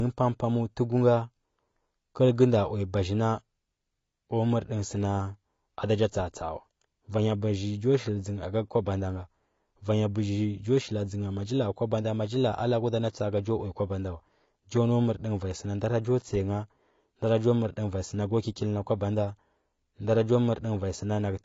dȝɚn pam pamu tugu ga kɚl ngɚ nda uya baȝhɚ ina o mɚrɗin sɚ na ada ja tsa, a tsa, a wa vanya baȝhɚ jo shil dȝɚn nghɚ aga kwaba nda ngha vanya bɚgi jo shili dȝɚn ngha ma gɚ lara kwaba nda magɚ laio a lako na tsa oga jo uya kwaba nda wa jo nau mɚr ɗɚn vanyi sɚ na ndara jo tsɚya ngha ndara jo mɚr ɗn vanyi sɚ na go kɚ kil na kwaba nda ndara jo mɚr ɗɚn vanyi sɚ na nag